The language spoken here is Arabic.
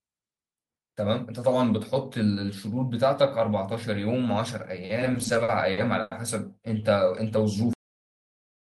تمام انت طبعا بتحط ال- الشروط بتاعتك 14 يوم 10 ايام 7 ايام على حسب انت انت وظروفك